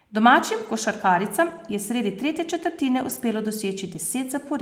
Domačim košarkaricam je sredi tretje četrtine uspelo doseči deset